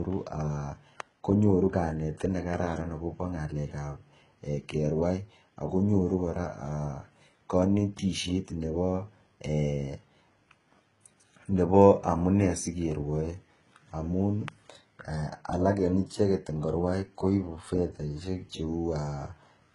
um kanetet nekararan akobo ng'alek ab kerwai akonyoru kora um konetisiet nebo nebo amunee sikerwoe amun ih alak en icheket ngorwai koibu fethaisiek cheu